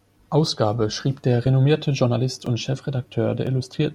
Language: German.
Ausgabe schrieb der renommierte Journalist und Chefredakteur der Illustrierten